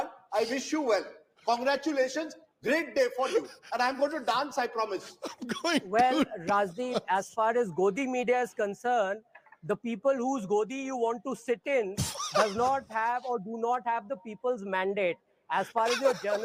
I wish you well. Congratulations. Great day for you. And I'm going to dance, I promise. well, Rajdeep, as far as Godi media is concerned, the people whose godi you want to sit in does not have or do not have the people's mandate. As far as your